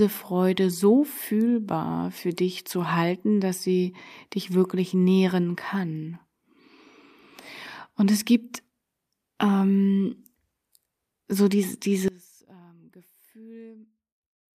Freude so fühlbar für dich zu halten, dass sie dich wirklich nähren kann. Und es gibt ähm, so dies, dieses